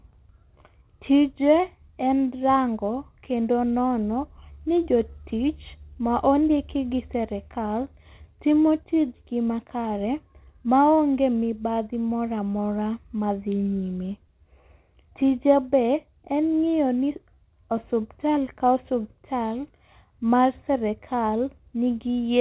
tije en rango kendo nono ni jotich ma ondiki gi serekal timo tijgi makare maonge mibadhi mora mora madhi nyime. Tije be en ng'iyo ni osuptal ka osuptal mar serekal nigi